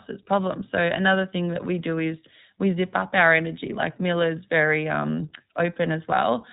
else's problems. So another thing that we do is we zip up our energy. Like Miller's very um, open as well.